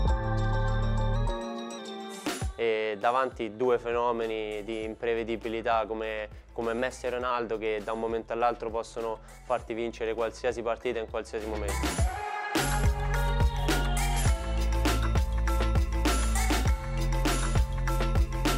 avere davanti due fenomeni di imprevedibilità come, come Messi e Ronaldo che da un momento all'altro possono farti vincere qualsiasi partita in qualsiasi momento.